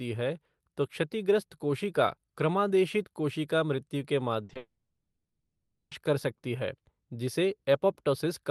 है, तो क्षतिग्रस्त कोशिका क्रमादेशित कोशिका मृत्यु के माध्यम कर सकती है, जिसे एपोप्टोसिस